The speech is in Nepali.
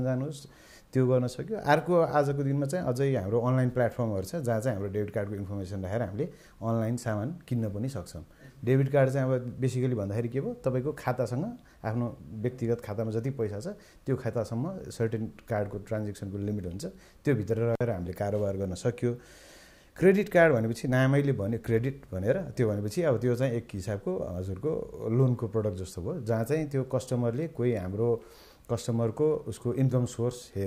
जानुहोस् त्यो गर्न सक्यो अर्को आजको दिनमा चाहिँ अझै हाम्रो अनलाइन प्लेटफर्महरू छ जहाँ चाहिँ हाम्रो डेबिट कार्डको इन्फर्मेसन राखेर हामीले अनलाइन सामान किन्न पनि सक्छौँ डेबिट कार्ड चाहिँ अब बेसिकली भन्दाखेरि के भयो तपाईँको खातासँग आफ्नो व्यक्तिगत खातामा जति पैसा छ त्यो खातासम्म सर्टेन कार्डको ट्रान्जेक्सनको लिमिट हुन्छ त्योभित्र रहेर हामीले कारोबार गर्न सक्यो क्रेडिट कार्ड भनेपछि नामैले भन्यो क्रेडिट भनेर त्यो भनेपछि अब त्यो चाहिँ एक हिसाबको हजुरको लोनको प्रडक्ट जस्तो भयो जहाँ चाहिँ त्यो कस्टमरले कोही हाम्रो कस्टमरको उसको इन्कम सोर्स